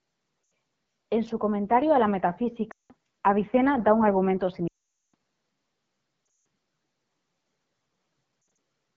En su comentario a la "Metafísica", Avicena da un argumento similar.